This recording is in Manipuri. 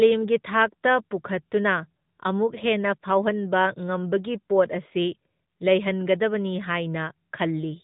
ꯃꯥꯂꯦꯝꯒꯤ ꯊꯥꯛꯇ ꯄꯨꯈꯠꯇꯨꯅ ꯑꯃꯨꯛ ꯍꯦꯟꯅ ꯐꯥꯎꯍꯟꯕ ꯉꯝꯕꯒꯤ ꯄꯣꯠ ꯑꯁꯤ ꯂꯩꯍꯟꯒꯗꯕꯅꯤ ꯍꯥꯏꯅ ꯈꯜꯂꯤ꯫